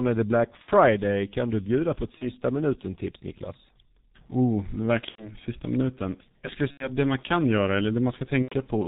är det Black Friday. Kan du bjuda på ett sista minuten-tips Niklas? Oh, verkligen sista minuten. Jag skulle säga att det man kan göra, eller det man ska tänka på